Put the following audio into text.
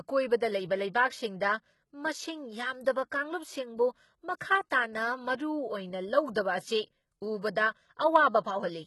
ꯑꯀꯣꯏꯕꯗ ꯂꯩꯕ ꯂꯩꯕꯥꯛꯁꯤꯡꯗ ꯃꯁꯤꯡ ꯌꯥꯝꯗꯕ ꯀꯥꯡꯂꯨꯞꯁꯤꯡꯕꯨ ꯃꯈꯥ ꯇꯥꯅ ꯃꯔꯨ ꯑꯣꯏꯅ ꯂꯧꯗꯕ ꯑꯁꯤ ꯎꯕꯗ ꯑꯋꯥꯕ ꯐꯥꯎꯍꯜꯂꯤ ꯫